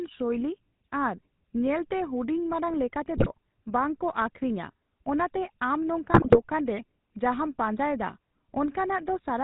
ᱥᱳᱭᱞᱤ ᱟᱨ ᱧᱮᱞ ᱛᱮ ᱦᱩᱰᱤᱧ ᱢᱟᱨᱟᱝ ᱞᱮᱠᱟᱛᱮᱫᱚ ᱵᱟᱝ ᱠᱚ ᱟᱠᱷᱨᱤᱧᱟ ᱚᱱᱟᱛᱮ ᱟᱢ ᱱᱚᱝᱠᱟᱱ ᱫᱚᱠᱟᱱ ᱨᱮ ᱡᱟᱦᱟᱸᱢ ᱯᱟᱸᱡᱟ ᱮᱫᱟ ᱚᱱᱠᱟᱱᱟᱜ ᱫᱚ